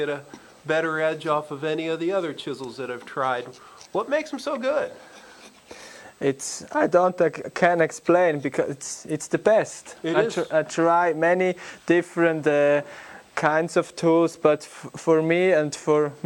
a better edge off of any of the other chisels that I've tried what makes them so good it's I don't I can explain because it's it's the best. It I, tr I, try many different uh, kinds of tools, but for me and for